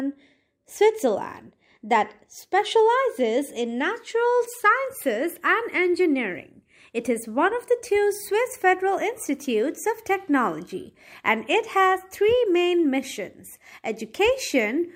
Switzerland that specializes in natural sciences and engineering. It is one of the two Swiss Federal Institutes of Technology, and it has three main missions education,